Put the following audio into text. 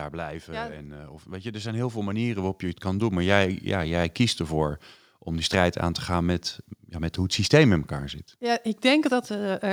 daar blijven. En, of, weet je, er zijn heel veel manieren waarop je het kan doen. Maar jij, ja, jij kiest ervoor om die strijd aan te gaan met, ja, met hoe het systeem in elkaar zit. Ja, ik denk dat eh,